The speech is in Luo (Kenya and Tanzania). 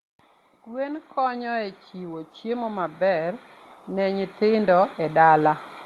Gwen konyo e chiwo chiemo maber ne nyithindo e dala.